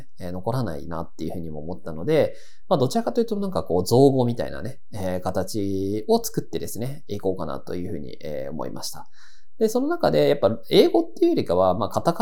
え残らないなっていうふうにも思ったので、まあどちらかというとなんかこう造語みたいなね、え形を作ってですね、いこうかなというふうに、え思いました。で、その中で、やっぱ英語っていうよりかは、まあ、カタカ